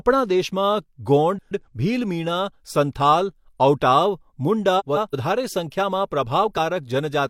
આપણા દેશમાં ગોંડ, ભીલમીણા, સંથાલ ,ઔટાવ, મુન્ડા વધારે સંખ્યામાં પ્રભાવકારક જનજાતિઓ